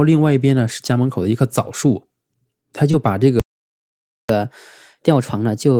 另外一边呢是家门口的一棵枣树，他就把这个。吊床呢，就